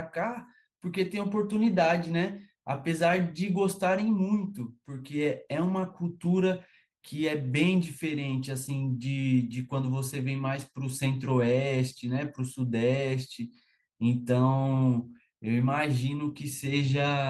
cá porque tem oportunidade, né? Apesar de gostarem muito, porque é uma cultura que é bem diferente assim de, de quando você vem mais para o centro-oeste, né? Para o sudeste. Então, eu imagino que seja